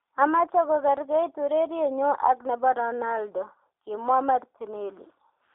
"Amache kokerkeit urerienyu ak nebo Ronaldo",kimwa Martinelli